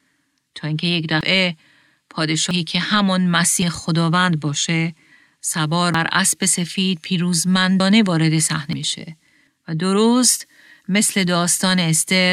تا اینکه یک دفعه پادشاهی که همان مسیح خداوند باشه سوار بر اسب سفید پیروزمندانه وارد صحنه میشه و درست مثل داستان استر